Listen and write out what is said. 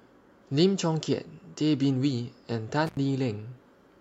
Lim Chong Keat Tay Bin Wee and Tan Lee Leng